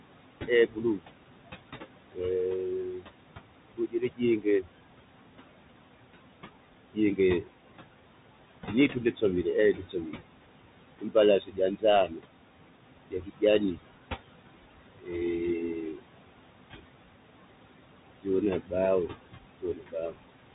ebululu, pujile ijinge, jinge initu ndesovile eehe ndisovile, imbasasu ijanzano, jakijani, jivina baho ndivona baho.